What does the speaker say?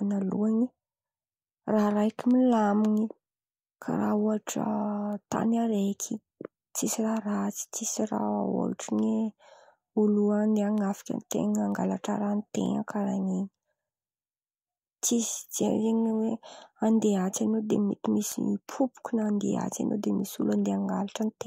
vônaloan̈y raha raiky milamin̈y karàha ohatra tan̈y araiky, tsisy raha ratsy tsisy raha ohatra oe olon̈a ndeha an̈afika an-ten̈a na angalatra raha an-ten̈a karàha in̈y. Tsisy jery zen̈y oe andeha atsy an̈ao de mety misy hipopoka na andeha atsy an̈ao de misy olo andeha angalatra